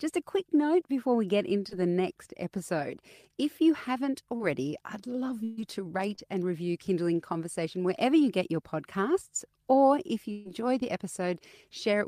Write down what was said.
Just a quick note before we get into the next episode. If you haven't already, I'd love you to rate and review Kinderling Conversation wherever you get your podcasts, or if you enjoy the episode, share it